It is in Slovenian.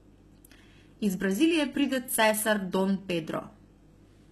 Iz Brazilije pride cesar Dom Pedro.